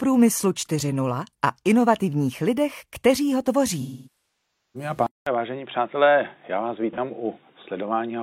průmyslu 4.0 a inovativních lidech, kteří ho tvoří. a pánové, vážení přátelé, já vás vítám u sledování a